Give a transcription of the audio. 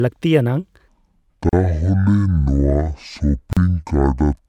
ᱞᱟᱹᱠᱛᱤ ᱟᱱᱟᱜ, ᱛᱟᱦᱞᱮ ᱱᱚᱣᱟ ᱥᱚᱯᱤᱝ ᱠᱟᱨᱰ